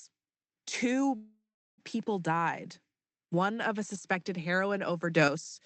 Two people died one of a suspected heroin overdose,